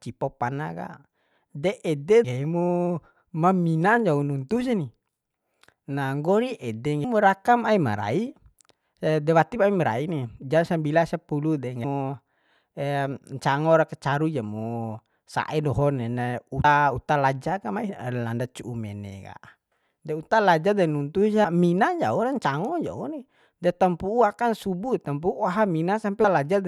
kacipo pana ka de ede nggahi mu maa mina ncau nuntu sani nah nggori ede nggahi mu rakam aim rai de watip aim rai ni ja sambila sapulu de nggahi mu ncango ra ka caru jamu sa'e dohonena uta uta laja ka mai landa cu'u mene ka de uta laja de nuntu sa mina ncau re ncango ncau ni de tampu'u akan subu tambu'u oha mina sampe laja de